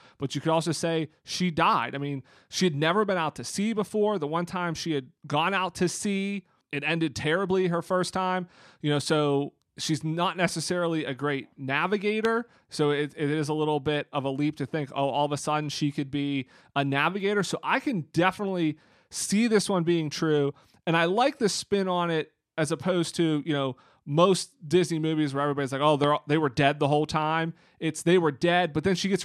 But you could also say she died. I mean, she had never been out to sea before. The one time she had gone out to sea, it ended terribly her first time. You know, so she's not necessarily a great navigator. So it, it is a little bit of a leap to think, oh, all of a sudden she could be a navigator. So I can definitely see this one being true. And I like the spin on it as opposed to, you know, most Disney movies where everybody's like, oh, they're they were dead the whole time. It's they were dead, but then she gets